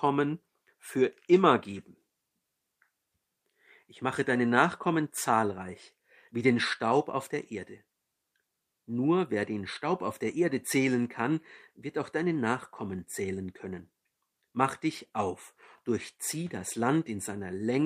für immer geben. Ich mache deine Nachkommen zahlreich, wie den Staub auf der Erde. Nur wer den Staub auf der Erde zählen kann, wird auch deine Nachkommen zählen können. Mach dich auf, durchzieh das Land in seiner Länge